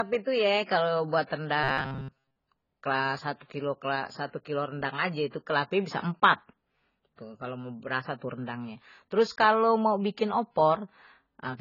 itu kalau buat rendang kelas satu kilo satu kilo rendang aja itu ke kelapenye bisa empat tuh kalo mau berasa rendangnye, terus kalau mau bikin opor kita